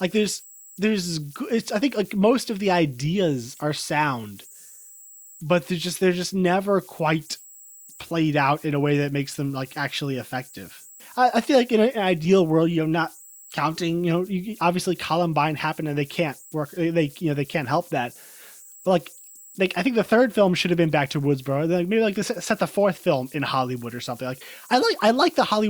like there's there's it's I think like most of the ideas are sound, but they're just they're just never quite played out in a way that makes them like actually effective. I, I feel like in an ideal world, you know, not counting, you know, you, obviously Columbine happened and they can't work, they, you know, they can't help that. But like, like I think the third film should have been Back to Woodsboro. Like maybe like this set the fourth film in Hollywood or something. Like I like I like the Hollywood